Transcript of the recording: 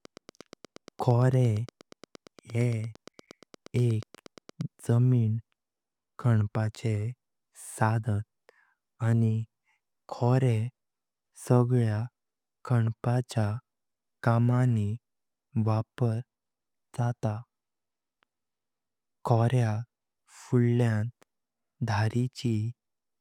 कोरे ये एक जमीन खानपाचे सदन आनी कोरे सगल्या खानपाचा कामनी वपार जात। कोर्याक फुल्यां धारीची